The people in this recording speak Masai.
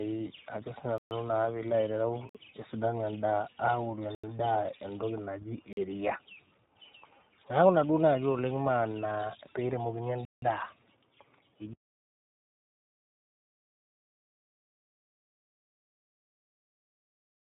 ajo sii nanu naa pee ilo aitereu esidanu en`daa. Aoru en`daa entoki naji eria, niaku ina duo naaji oleng maana pee eiremokini en`daa.